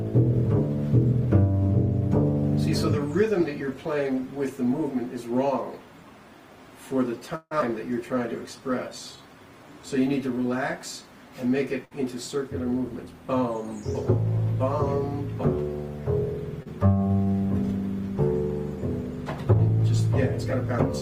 see, so the rhythm that you're playing with the movement is wrong for the time that you're trying to express. So you need to relax and make it into circular movements. Bum, bum, bum, bum. Just, yeah, it's got to bounce.